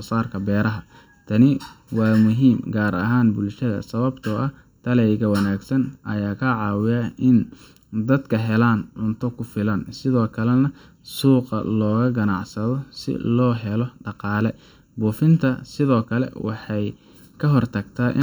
soosaarka beeraha. Tani waa muhiim gaar ahaan bulshada, sababtoo ah dalagyada wanaagsan ayaa ka caawiya in dadka helaan cunto ku filan, sidoo kalena suuqa looga ganacsado si loo helo dhaqaale. Buufinta sidoo kale waxay ka hortagtaa